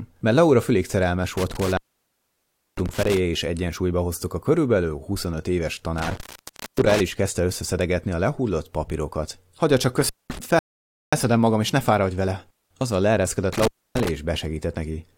Mert Laura fülig szerelmes volt feléje és egyensúlyba hoztuk a körülbelül 25 éves tanárt, is kezdte összeszedegetni a lehullott papírokat. Hagyja csak felszedem magam és ne fáradj vele! Azzal leereszkedett és besegített neki.